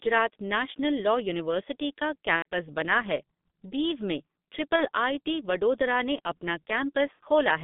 Gujarat National Law University का campus बना है, दीव में ट्रिपल आईटी वडोदरा ने अपना कैंपस खोला